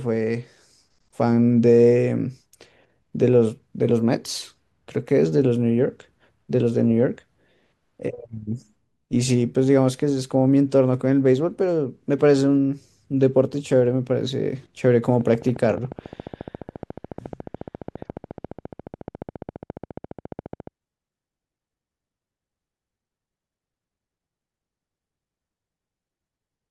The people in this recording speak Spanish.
fue fan de, de los, de los Mets, creo que es de los New York, de los de New York. Eh, y sí, pues digamos que ese es como mi entorno con el béisbol, pero me parece un, un deporte chévere, me parece chévere como practicarlo.